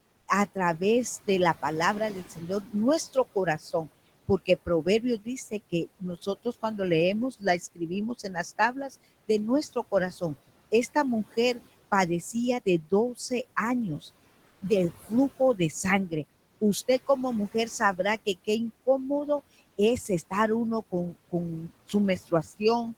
a través de la palabra del Señor nuestro corazón, porque Proverbios dice que nosotros cuando leemos la escribimos en las tablas de nuestro corazón. Esta mujer padecía de 12 años de flujo de sangre. Usted como mujer sabrá que qué incómodo es estar uno con, con su menstruación